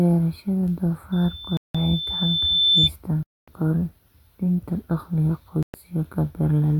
Beerashada doofaarku waxay gacan ka geysataa kordhinta dakhliga qoysaska beeraleyda